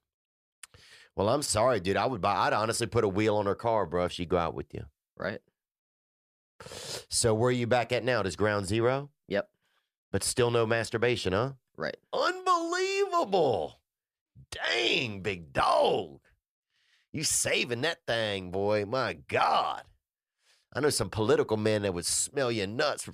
Well, I'm sorry, dude. I would buy. I'd honestly put a wheel on her car, bro, if she go out with you. Right. So where are you back at now? Does ground zero? Yep but still no masturbation, huh? Right. Unbelievable. Dang, big dog. You saving that thing, boy. My God. I know some political men that would smell your nuts for,